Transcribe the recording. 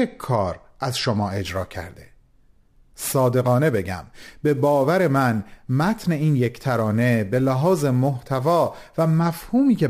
کار از شما اجرا کرده صادقانه بگم به باور من متن این یک ترانه به لحاظ محتوا و مفهومی که